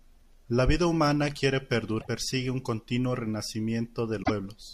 La vida humana quiere perdurar persigue un continuo renacimiento de pueblos.